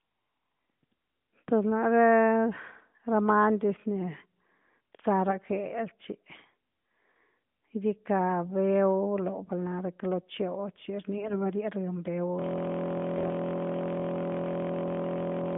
Per nare ra many diz ni rza gel tchi, gidicka bew lo velnare calo tchew, tchi rni raba rye-rëny bew